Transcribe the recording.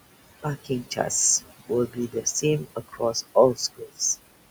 parking charges will be the same across all schools